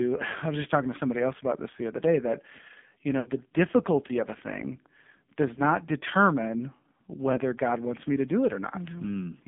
I was just talking to somebody else about this the other day that, you know, the difficulty of a thing does not determine whether God wants me to do it or not, mm-hmm. Mm.